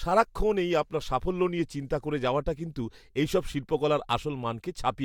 সারাক্ষণ এই আপনার সাফল্য নিয়ে চিন্তা করে যাওয়াটা কিন্তু এইসব শিল্পকলার আসল মানকে ছাপিয়ে